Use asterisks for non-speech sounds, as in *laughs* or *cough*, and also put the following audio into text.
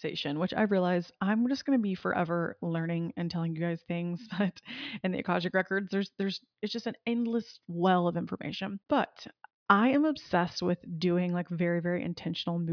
which I realize I'm just going to be forever learning and telling you guys things, *laughs* but in the Akashic records, there's, there's, it's just an endless well of information. But I am obsessed with doing like very, very intentional